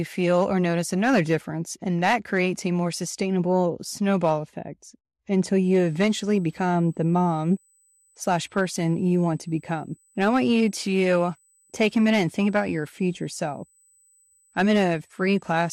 feel or notice another difference. And that creates a more sustainable snowball effect until you eventually become the mom slash person you want to become. And I want you to take a minute and think about your future self. I'm in a free class